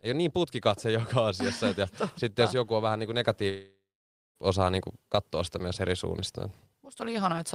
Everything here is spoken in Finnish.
ei ole niin putkikatse joka asiassa. että ja sitten jos joku on vähän niin kuin negatiivinen osaa niin kuin katsoa sitä myös eri suunnistaan. Musta oli ihanaa, että sä